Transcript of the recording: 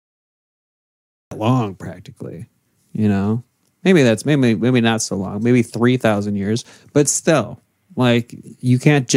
that long, practically. You know, maybe that's maybe maybe not so long, maybe three thousand years, but still, like you can't